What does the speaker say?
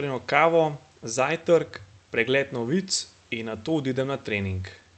kavo, zajtrk, pregled novic in nato odidem na trening.